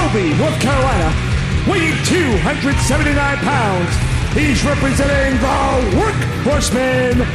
Shelby, North Carolina, weighing 279 pounds. He's representing the work